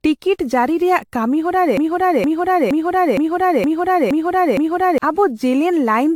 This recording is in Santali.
ᱴᱤᱠᱤᱴ ᱡᱟᱹᱨᱤ ᱨᱮᱭᱟᱜ ᱠᱟᱹᱢᱤᱦᱚᱨᱟ ᱨᱮ ᱟᱵᱚ ᱡᱮᱞᱮᱧ ᱞᱟᱹᱭᱤᱱ